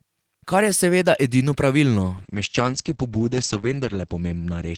Kar je seveda edino pravilno, meščanske pobude so vendarle pomembna